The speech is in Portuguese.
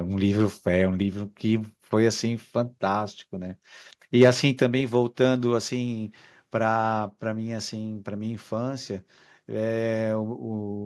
um livro, é um livro que foi assim fantástico, né? E assim também voltando assim para para mim assim para minha infância é o,